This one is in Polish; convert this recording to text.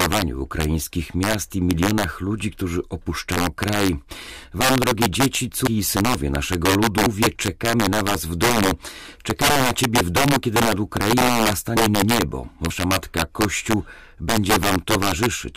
ukraińskich miast i milionach ludzi, którzy opuszczają kraj. Wam, drogie dzieci, córki i synowie naszego ludu, mówię, czekamy na was w domu. Czekamy na ciebie w domu, kiedy nad Ukrainą nastanie spokojne niebo. Wasza matka Kościół będzie wam towarzyszyć,